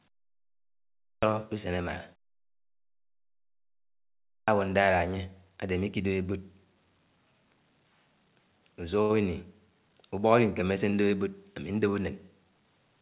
ucḥóló ùsẽn emaña mm̃awó ndàña ánye adé amí nkẽdẽp ebód, úsúuìní, ùbọk alinuémé sé ndẽp ebod ami ndép ùñen,